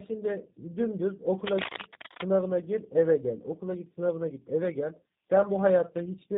şimdi dümdüz okula git, sınavına gir, eve gel. Okula git, sınavına git, eve gel. Sen bu hayatta hiçbir